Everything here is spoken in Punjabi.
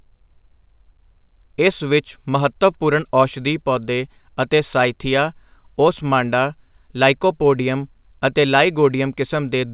ਇਸ ਵਿੱਚ ਮਹੱਤਵਪੂਰਨ ਔਸ਼ਧੀ ਪੌਦੇ ਅਤੇ ਸਾਇਥੀਆ, ਓਸਮਾਂਡਾ, ਲਾਈਕੋਪੋਡੀਅਮ ਅਤੇ ਲਾਈਗੋਡੀਅਮ ਕਿਸਮ ਦੇ